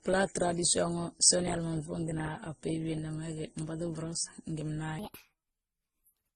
Blaa taradisiyonel ma nfuuŋtina a bgí biindi ma we gí, mbatu biros ngi bnaage